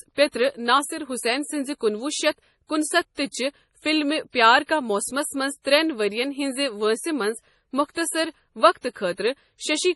پیٚترٕ ناصِر حسین سٕنٛزِ کنوہ شیتھ کنستتھ تٕچہِ فِلمہِ پیٛار کا موسمس منٛز ترٛن ؤرین ہنزِ وٲنٛسہِ منٛز مۄختصر وقتہٕ خٲطرٕ شَشی